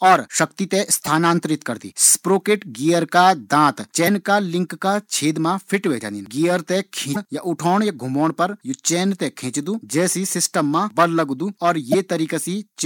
और शक्ति ते स्थानांतरण करिक ते स्परोक्रेट गियर का दाँत चैन का गियरो मा